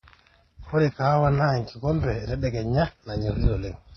ore kahawa naa enkikompe etedekenya nanyorri oleng